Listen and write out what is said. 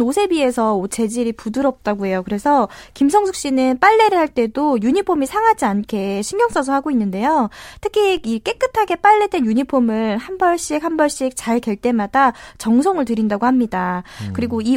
옷에 비해서 옷 재질이 부드럽다고 해요. 그래서 김성숙 씨는 빨래를 할 때도 유니폼이 상하지 않게 신경 써서 하고 있는데요. 특히 이 깨끗하게 빨래된 유니폼을 한 벌씩 한 벌씩 잘 갤 때마다 정성을 들인다고 합니다. 음. 그리고 이